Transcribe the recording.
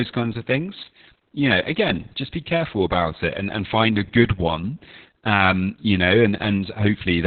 kinds of things, you know, again, just be careful about it and, and find a good one, um, you know, and, and hopefully